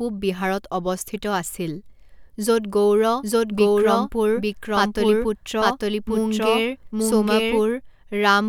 পূব বিহাৰত অৱস্থিত আছিল, য'ত গৌড়, বিক্ৰমপুৰ, পাতলীপুত্ৰ, মুংগেৰ, ছোমাপুৰ,